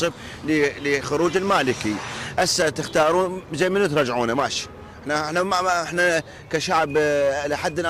لخروج المالكي. هسه تختارون زي منو ترجعونه ماشي. احنا احنا ما احنا كشعب لحد